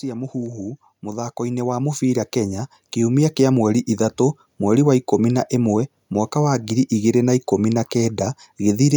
cia Mũhuhu, mũthakoini wa mũbĩra Kenya, Kiumia kia mweri ithatũ, mweri wa ikũmi na ĩmwe, mwaka wa ngiri igĩrĩ na ikumi na kenda:Githiri,